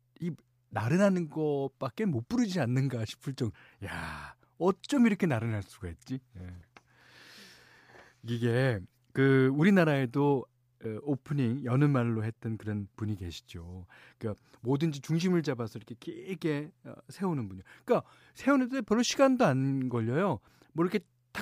이 나른하는 것밖에 못 부르지 않는가 싶을 정도로 야 어쩜 이렇게 나른할 수가 있지? 예. 이게 그 우리나라에도 오프닝 여는 말로 했던 그런 분이 계시죠. 그러니까 뭐든지 중심을 잡아서 이렇게 길게 어, 세우는 분이요. 그러니까 세우는데 별로 시간도 안 걸려요. 뭐 이렇게